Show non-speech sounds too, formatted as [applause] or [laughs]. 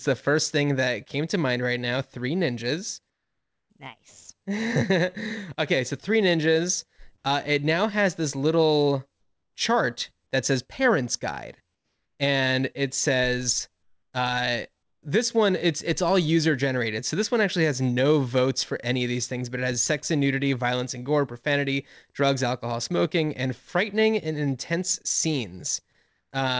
the first thing that came to mind right now. Three Ninjas. Nice. [laughs] okay, so Three Ninjas. Uh, it now has this little chart that says Parents Guide, and it says uh, this one it's it's all user generated. So this one actually has no votes for any of these things, but it has sex and nudity, violence and gore, profanity, drugs, alcohol, smoking, and frightening and intense scenes.